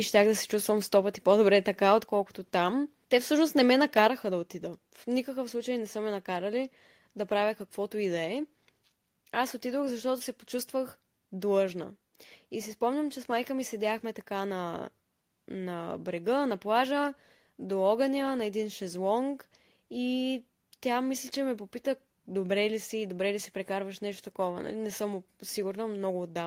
щях да се чувствам сто пъти по-добре така, отколкото там. Те всъщност не ме накараха да отида. В никакъв случай не са ме накарали да правя каквото и да е. Аз отидох, защото се почувствах длъжна. И си спомням, че с майка ми седяхме така на, на брега, на плажа, до огъня, на един шезлонг и тя мисля, че ме попита добре ли си, добре ли си прекарваш нещо такова. Нали? Не съм сигурна, много отдавна